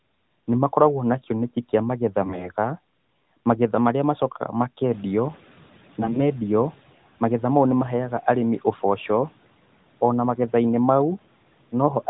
nĩmakoragwo na kioneki kĩa magetha mega, magetha marĩa macokaga makendio, namendio, magetha mau nĩ maheaga arĩmi ũboco, ona magethainĩ mau, no ho